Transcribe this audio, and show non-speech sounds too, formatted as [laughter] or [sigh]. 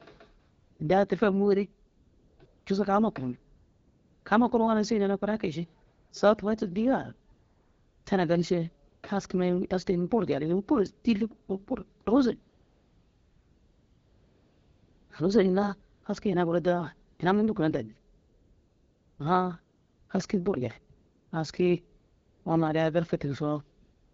[hesitation] daa tirfi mûure cuzun kama kurii. Kama kuriŋoore sigin ina kûura kege ši saga tuway digi ara tena gali še aski aski ini bur gali ini bur dili ini bur rôzire rôzire hinnaa aski ina gura daa ina mundu gora danni [hesitation] aski bur gal askii unnu hali ar berke tigisoo